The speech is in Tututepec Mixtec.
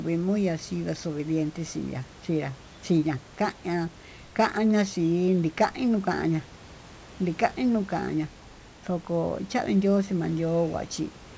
muy asi desovediente xhí ña'a xhi'á ña'a kaña kaña xii, indikai ñuu ka'a ña'á nikaín nuu kaña'á ndoko xanyoxi mayo'o va'í chí